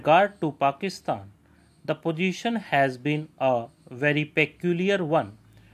regard to Pakistan, the position has been a very peculiar one